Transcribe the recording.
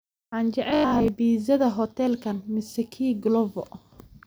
Waxaan jeclahay pizza-da huteelkan mise kii glovo